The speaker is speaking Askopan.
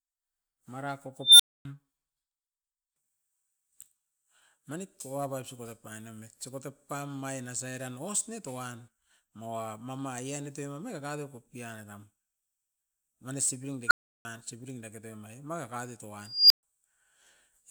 Mara koko manit puka pa suka pan iomit, suka ta pam omain a sairan ois ne toan. Mawa mama ian na toi mami okain a top pian nam, mani isop pium dake pipai sepurum dake deo omai, omai o ka tutou wan.